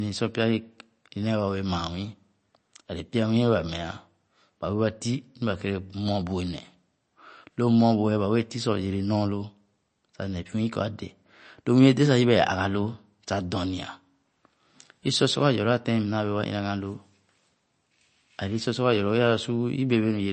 ni sor pya neewa wēē maa nwu, aue pya nwii ba mea ā, ba bēē wa u nu ba kèrè mu-abu’e neh. Lo mu-à buè ba bēē h sah ba yere nɔɔ loo sah nwii kɔ a’dè lo nwii è dè sah yibe ɛɛ agha lōō sah dɔma. I sɔsɔzɔ ayɔlōō a’ tɛɛn naa bee wa in a lōō. Ale isɔsɔzɔ ayɔ lōō ē, a su ibee bee nu yere